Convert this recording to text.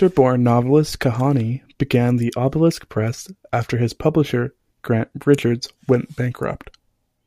novelist Kahane began the Obelisk Press after his publisher, Grant Richards, went bankrupt.